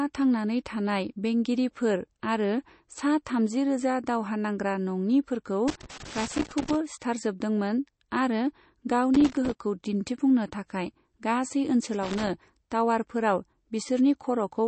थांनानै थानाय बेंगिरिफोर आरो सा थामजिरोजा दावहानांग्रा नङिफोरखौ गासैखौबो सिथारजोबदोंमोन आरो गावनि गोहोखौ दिन्थिफुंनो थाखाय गासै ओनसोलावनो टावारफोराव बिसोरनि खर'खौ